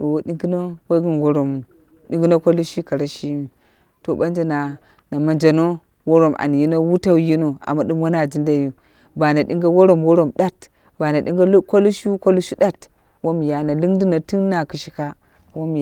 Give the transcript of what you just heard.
duwowu dingino woi gin woromwu, wun dingino ko lushu kare shi. To ɓanje na majeno worom an yino wutau yino amma dim wona jindaiyu, ba ne ɗinge worom, worom ɗat, ba ɗinge ko lushu, ko lushu ɗat womya, na lindino tun na kishka, womya